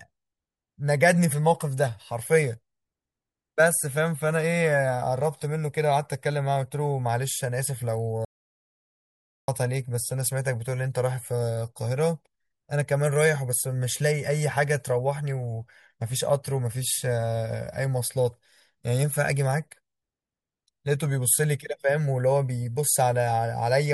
نجدني في الموقف ده حرفيا بس فاهم فانا ايه آه، قربت منه كده وقعدت اتكلم معاه قلت له معلش انا اسف لو آه، قطعت عليك بس انا سمعتك بتقول ان انت رايح في القاهرة انا كمان رايح بس مش لاقي اي حاجة تروحني ومفيش قطر ومفيش آه، اي مواصلات يعني ينفع اجي معاك لقيته بيبص لي كده فاهم واللي هو بيبص على على- عليا